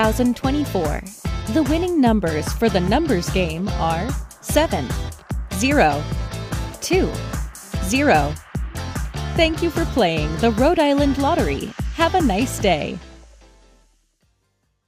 2024. The winning numbers for the numbers game are 7, 0, 2, 0. Thank you for playing the Rhode Island Lottery. Have a nice day.